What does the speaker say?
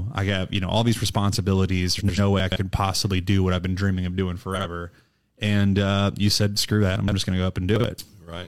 I got, you know, all these responsibilities. There's no way I could possibly do what I've been dreaming of doing forever. And uh, you said, screw that. I'm just going to go up and do it. Right.